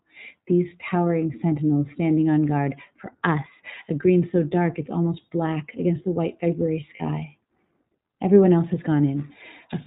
These towering sentinels standing on guard for us, a green so dark it's almost black against the white February sky. Everyone else has gone in. A